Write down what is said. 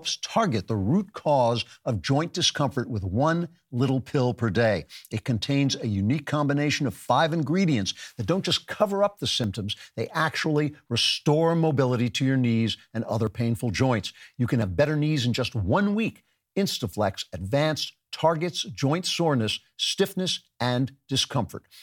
target the root cause of joint discomfort with one little pill per day. It contains a unique combination of five ingredients that don't just cover up the symptoms, they actually restore mobility to your knees and other painful joints. You can have better knees in just one week. Instaflex Advanced targets joint soreness, stiffness, and discomfort.